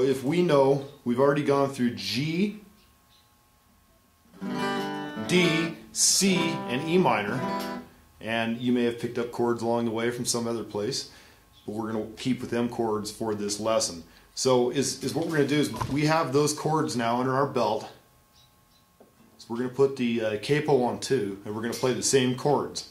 if we know, we've already gone through G, D, C, and E minor, and you may have picked up chords along the way from some other place, but we're going to keep with them chords for this lesson. So is, is what we're going to do is we have those chords now under our belt, so we're going to put the uh, capo on two and we're going to play the same chords